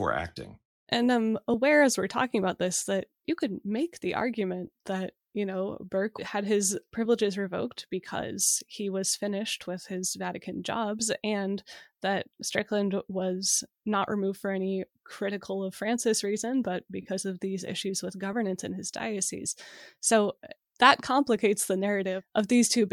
acting. And I'm aware as we're talking about this that you could make the argument that, you know, Burke had his privileges revoked because he was finished with his Vatican jobs and that Strickland was not removed for any critical of Francis reason, but because of these issues with governance in his diocese. So that complicates the narrative of these two